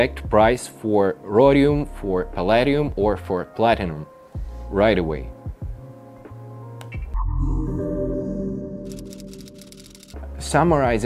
price for rhodium, for palladium or for platinum right away. Summarizing